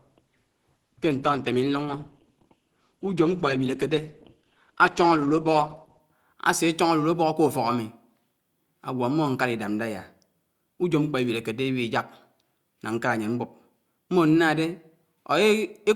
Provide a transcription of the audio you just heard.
ké ñtó ñté ámí ñlùñó, ùjó mkpó éwílékédé àchóñ alùlù ábóhó, ásé áchóñ alùlù ábóhó k’ùfók àmí, àgwó mmò ídàb ñdàyá, íjò mkpó éwirékédéa íwì ják ná ñkàrà ànyén mbob. Mmò nàdé